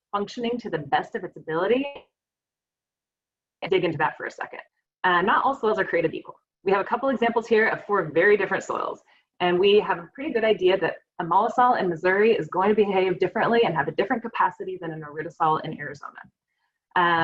functioning to the best of its ability, dig into that for a second. Uh, not all soils are created equal. We have a couple examples here of four very different soils, and we have a pretty good idea that a mollisol in Missouri is going to behave differently and have a different capacity than an aridisol in Arizona. Uh,